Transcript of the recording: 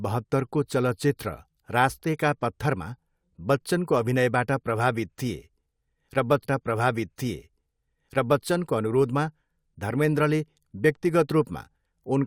बहत्तरको चलचित्र रास्ते का पत्थरमा बच्चनको अभिनयबाट प्रभावित थिए र बच्चनको अनुरोधमा धर्मेन्द्रले व्यक्तिगत रूपमा उनका